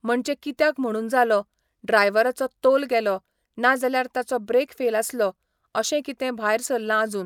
म्हणचे कित्याक म्हणून जालो, ड्रायव्हराचो तोल गेलो, ना जाल्यार ताचो ब्रॅक फेल आसलो, अशें कितें भायर सरलां आजून